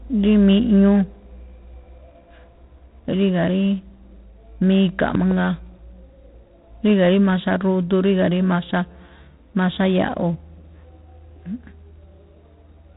miꞌñuu, ríga̱ rí miga̱ꞌ mangaa, ríga̱ rí maxa rudu, ríga̱ rí maxa, maxa ya̱ꞌwo̱.